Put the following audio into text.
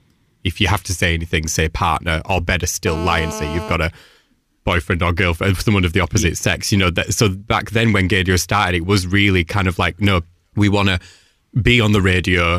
If you have to say anything, say partner, or better still, lie and say you've got a boyfriend or girlfriend, someone of the opposite sex. You know, that, so back then when Gaydio started, it was really kind of like, no, we want to be on the radio